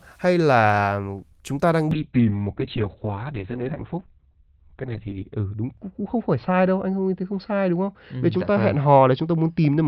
hay là chúng ta đang đi tìm một cái chìa khóa để dẫn đến hạnh phúc cái này thì ừ đúng cũng không phải sai đâu anh không thấy không sai đúng không ừ, vì chúng dạ ta vâng. hẹn hò là chúng ta muốn tìm được một